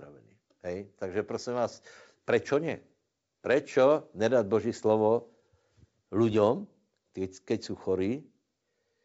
uzdravený. Hej? Takže prosím vás, prečo ne? Prečo nedat Boží slovo lidem, keď jsou chorí,